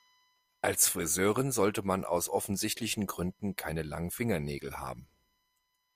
Als Friseurin sollte man aus offensichtlichen Gründen keine langen Fingernägel haben.